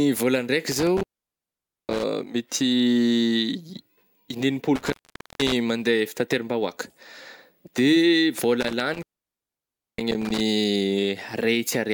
vôlan-draiky mety inenipolo mandeha fitanteram-bahoaka de vôla ray hetsy